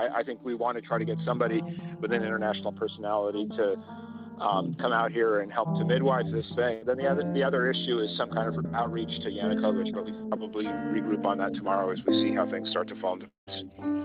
I, I think we want to try to get somebody with an international personality to um, come out here and help to midwife this thing. And then the other the other issue is some kind of outreach to Yanukovych, but we probably regroup on that tomorrow as we see how things start to fall into